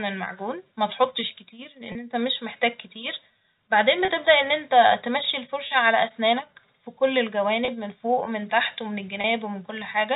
المعجون ، متحطش كتير لإن إنت مش محتاج كتير، بعدين بتبدأ إن إنت تمشي الفرشة على أسنانك في كل الجوانب من فوق ومن تحت ومن الجناب ومن كل حاجة